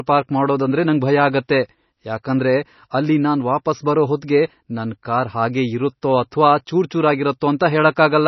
Park ಮಾಡೋದಂದ್ರೇ ನಂಗ್ ಭಯ ಆಗತ್ತೆ, ಯಾಕಂದ್ರೆ ಅಲ್ಲಿ ನಾನ್ ವಾಪಸ್ ಬರೋಹೊತ್ಗೆ ನನ್ ಕಾರ್ ಹಾಗೇ ಇರತ್ತೋ ಅಥ್ವಾ ಚೂರ್ಚೂರಾಗಿರತ್ತೋ ಅಂತ ಹೇಳಕ್ಕಾಗಲ್ಲ.